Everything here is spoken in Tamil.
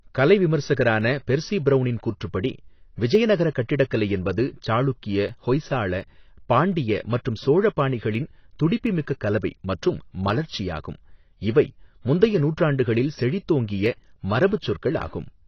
கலை விமர்சகரான பெர்சி பிரவுனின் கூற்றுப்படி, விஜயநகர கட்டிடக்கலை என்பது சாளுக்கிய, ஹொய்சால, பாண்டிய மற்றும் சோழ பாணிகளின் துடிப்புமிக்க கலவை மற்றும் மலர்ச்சியாகும், இவை முந்தைய நூற்றாண்டுகளில் செழித்தோங்கிய மரபுச்சொற்கள் ஆகும்.